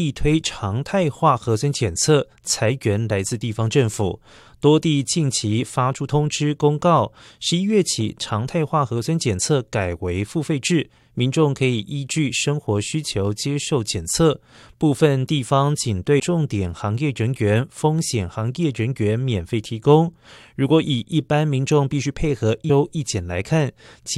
推常态化核酸检测。裁员来自地方政府，多地近期发出通知公告，十一月起常态化核酸检测改为付费制，民众可以依据生活需求接受检测。部分地方仅对重点行业人员、风险行业人员免费提供。如果以一般民众必须配合一周一检来看，其